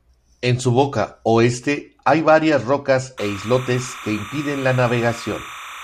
En su boca oeste hay varias rocas e islotes que impiden la navegación.